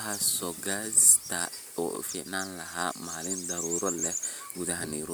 soo-gaadhista ee u fiicnaan lahaa maalin daruuro leh gudaha nairobi